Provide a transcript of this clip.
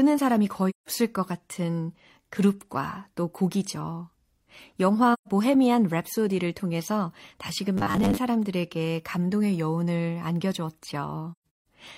사람이 거의 없을 것 같은 그룹과 또 곡이죠. 영화 보헤미안 랩소디를 통해서 다시금 많은 사람들에게 감동의 여운을 안겨주었죠.